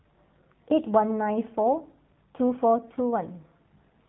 eight one nine four two four two one